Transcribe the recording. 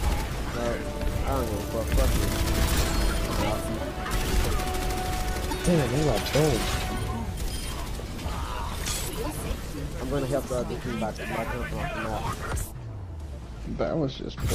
I Damn, they got I'm gonna help the other team back back off the map. That was just